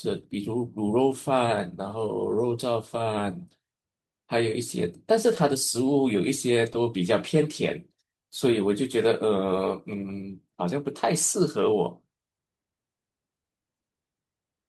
的，比如卤肉饭，然后肉燥饭，还有一些，但是它的食物有一些都比较偏甜，所以我就觉得，呃，嗯，好像不太适合我。